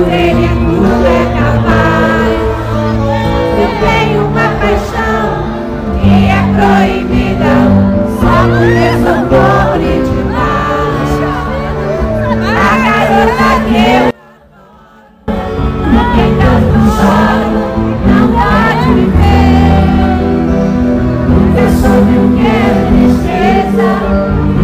vida e